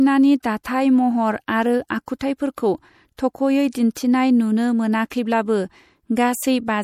फावथिनानि दाथाय महर आरो आखुथायफोरखौ थखयै दिन्थिनाय नुनो मोनाखैब्लाबो गासै